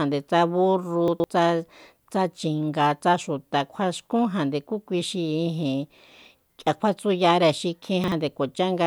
jande tsa burru tsa tsa chinga tsa xuta kjuaxkun jande ku kui xi ijin kꞌia kjuatsuyare xikjin jande kuacha nga